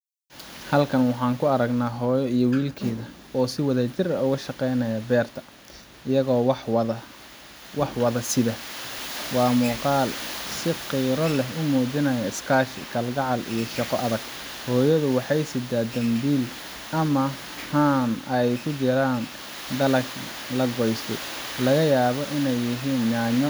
Halkan waxaan ku arkaynaa hooyo iyo wiilkeeda oo si wadajir ah uga shaqaynaya beerta, iyagoo wax wada sida. Waa muuqaal si qiiro leh u muujinaya iskaashi, kalgacal, iyo shaqo adag. Hooyadu waxay siddaa dambiil ama haan ay ku jiraan dalag la goostay laga yaabo inay yihiin yaanyo,